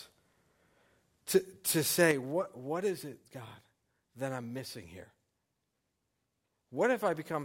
to, to say, what, what is it, God? that I'm missing here? What if I become